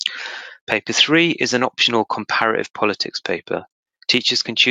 Paper 3 is an optional comparative politics paper Teachers can choose